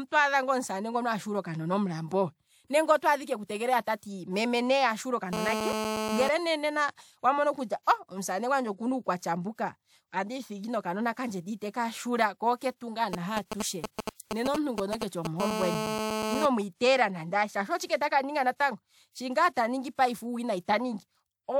Otwaadha omusamane ngono ashula okanona omulambo, nenge otwadha ike eku tegelela tati meme neye ashule okanona ke? Ngele ne nena owa mono kutya omusamane gwandje okuna uukwatya mbuka, andimu thigi nokanona kandje ndele nena iteka shula ko oketu ngaa atushe nena omuntu ngono keshi omuhomboli ngo, ino mwiitela nande aye shaashi osho ike taka ninga natango, shaashi keshe ike uuwinayi ta ningi, owo